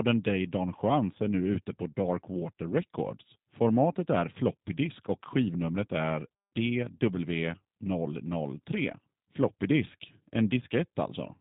Day Don Juans är nu ute på Dark Water Records. Formatet är floppydisk och skivnumret är DW003. Floppydisk. En diskett alltså.